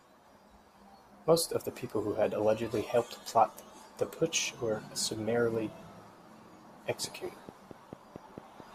Most of the people who had allegedly helped plot the putsch were summarily executed.